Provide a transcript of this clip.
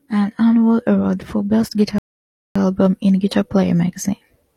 an annual award for "Best Guitar Album" in "Guitar Player Magazine".